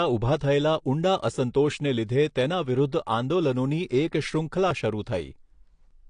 ઊભા થયેલા ઊંડા અસંતોષને લીધે તેના વિરુદ્ધ આંદોલનોની એક શૃંખલા શરૂ થઈ.